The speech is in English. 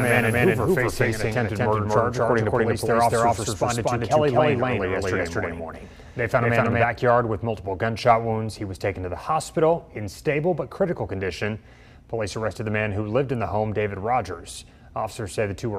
man, a man in Hoover facing an attempted murder charge. According to police, their officers responded to Kelly Lane early yesterday morning. They found a man in the backyard with multiple gunshot wounds. He was taken to the hospital in stable but critical condition. Police arrested the man who lived in the home, David Rogers. Officers say the two were